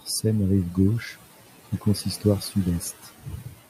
Seine-Rive-Gauche du consistoire Sud-Est.